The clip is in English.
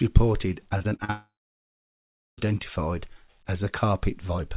misreported as an identified as a carpet viper.